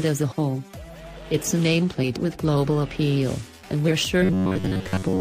as a whole. It's a nameplate with global appeal, and we're sure more than a couple